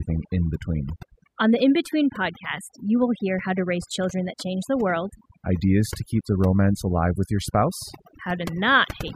everything in between. On the In Between Podcast, you will hear how to raise children that change the world, ideas to keep the romance alive with your spouse, how to not hate